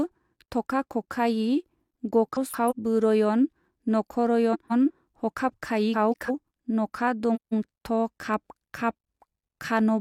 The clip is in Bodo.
थखाखखायि गखावसबोरयन नखरयन हखाबखायिखाव नखादंथखाबखाफखान'बो